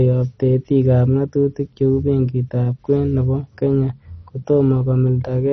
koyob tetik ab ngatutik cheu Benkitab kwen nebo Kenya, kotomo komildage